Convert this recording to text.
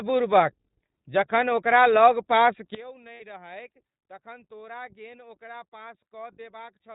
बुड़बक। जखन ओकरा लगपास क्यौ नहि रहैक तखन तोरा गेन ओकरा पास कऽ देबाक